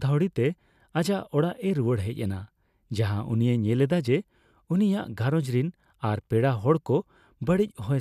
ᱛᱮ ᱟᱡᱟᱜ ᱟᱲᱟᱜ ᱮ ᱨᱩᱣᱟᱹᱲ ᱦᱮᱡ ᱮᱱᱟ, ᱡᱟᱦᱟᱸᱭ ᱩᱱᱤᱭ ᱧᱮᱞᱮᱫᱮᱭᱟ ᱡᱮ ᱩᱱᱤ ᱭᱟᱜ ᱜᱷᱟᱸᱨᱚᱡᱽ ᱨᱤᱱ ᱟᱨ ᱯᱮᱲᱟ ᱠᱚ ᱵᱟᱲᱤᱪ ᱦᱚᱭ